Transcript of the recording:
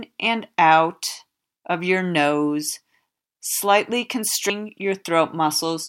and out of your nose slightly constricting your throat muscles